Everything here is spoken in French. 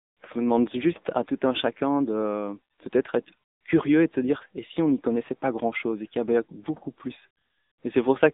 Je vous demande juste à tout un chacun de peut-être être curieux et de se dire et si on n'y connaissait pas grand chose et qu'il y avait beaucoup plus et c'est pour ça